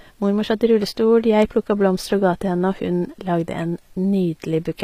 Mormor satt i rullestol, jeg plukka blomster og gav til henne, og hun lagde en nydelig